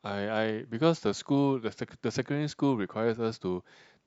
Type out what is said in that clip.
I I because the school the school the secondary school requires us to